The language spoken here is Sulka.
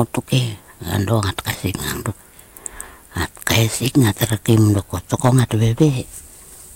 tuk e. Endo ngat kaesik nga dok. Ngat kaesik ngatre kmim dok ko ngat veve.